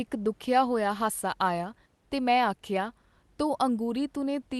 ਇਕ ਦੁਖਿਆ ਹੋਇਆ ਹਾਸਾ ਆਇਆ ਤੇ ਮੈਂ ਆਖਿਆ, ਤੋ ਅੰਗੂਰੀ ਤੂਨੇ